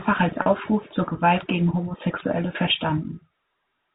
als Aufruf zur Gewalt gegen Homosexuelle verstanden.